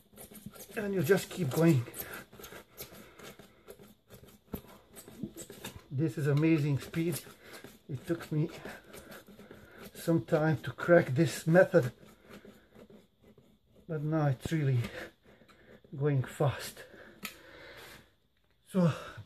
And you just keep going. This is amazing speed. It took me some time to crack this method. But now it's really going fast. So